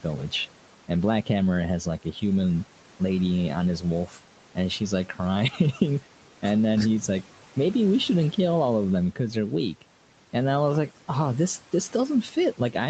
village. And Black Hammer has like a human lady on his wolf, and she's like crying. and then he's like, maybe we shouldn't kill all of them because they're weak. And I was like, oh, this this doesn't fit. Like I